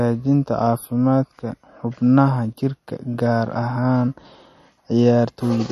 hagaajinta caafimaadka xubnaha jirka, gaar ahaan ciyaartoyda.